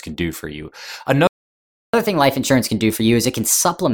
can do for you. Another thing life insurance can do for you is it can supplement